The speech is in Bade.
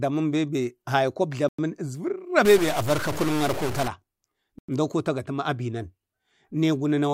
damən bembe hayakon abjlamən kəsvarra bembe a varkau kunuk markwau kunuk marakwau-tala. Ʒmdau kotagatu ma abinan. ne gununu